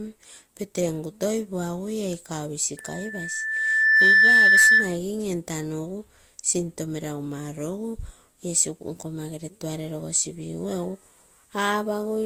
petengui toi puagui eiko aa mara isikai pasi, egu apagui